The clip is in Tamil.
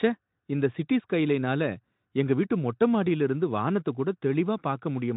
ச்சே! இந்த சிட்டி ஸ்கைலைனால எங்க வீட்டு மொட்ட மாடியில இருந்து வானத்தை கூட தெளிவா பாக்கமுடிய